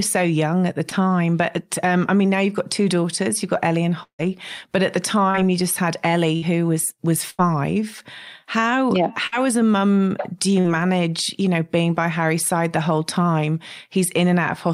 so young at the time, but um, I mean, now you've got two daughters. You've got Ellie and Holly, but at the time you just had Ellie, who was was five. How yeah. how as a mum do you manage? You know, being by Harry's side the whole time. He's in and out of